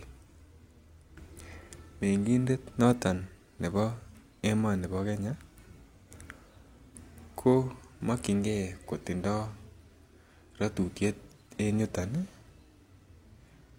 mengindet noton nebo emonibo Kenya komokyingee kotindoo rotutiet en yuton ih